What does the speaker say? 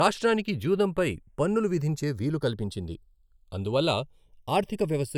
రాష్ట్రానికి జూదంపై పన్నులు విధించే వీలు కల్పించింది, అందువల్ల ఆర్థిక వ్యవస్థను